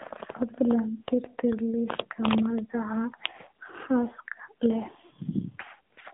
fadlan tirtir liiska magaca xaaska leh